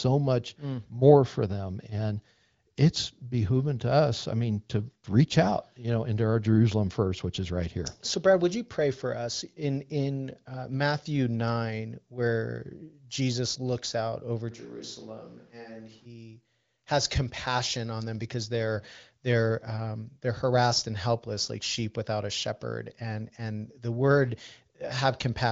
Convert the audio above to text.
much mm. more for them. And it's behooving to us, I mean, to reach out, you know, into our Jerusalem first, which is right here. So, Brad, would you pray for us in in uh, Matthew nine, where Jesus looks out over Jerusalem and he has compassion on them because they're they're um, they're harassed and helpless like sheep without a shepherd and and the word uh, have